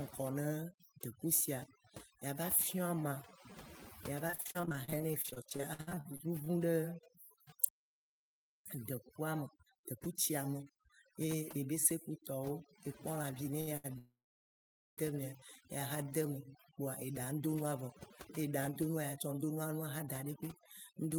ŋkɔ ne dekusia, yeava fiɔ̃ ama, yeava fiɔ̃ ama xɛ ne efiɔ tsia aha ʋuʋu ɖe dekua me, dekutsia me, ye yebese ku tɔwo, ekpɔ lãvi yi ne yeade emea ye axɔ de eme kpoa eɖa ŋdonua vɔ. Ye ɖa ŋdonua, ya tsɔ ŋdonua aha lo daɖe ƒe, ŋdonu